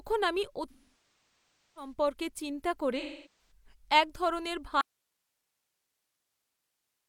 তখন আমি সম্পর্কে চিন্তা করে এক ধরণের ভার